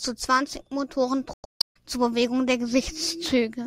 zu zwanzig Motoren pro zur Bewegung der Gesichtszüge.